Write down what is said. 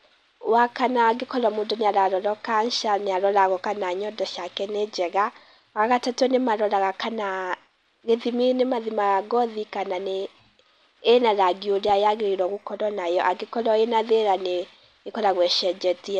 Wakana angĩkorwo mũndũ nĩ ararorwo cancer nĩ aroragwo kana nyondo ciake nĩ njega, wagatatũ nĩ maroraga kana gĩthimi nĩmathimaga ngothi kana nĩ ĩna rangi ũrĩa yagĩrĩirwo gũkorwo nayo angĩkorwo ĩna thĩna nĩ ĩkoragwo ĩcenjetie